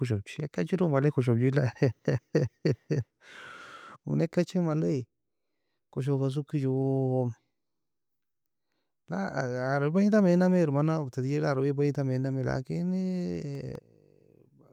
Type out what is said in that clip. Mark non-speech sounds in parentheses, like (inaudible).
koshojg ekachiro malae koshobj owne ekachie malae koshoba sokej wooo. (hesitation) عربي bagni entan fa elnami er mana تسجيل la عربي bangi eltan fa eli namie لكن (hesitation)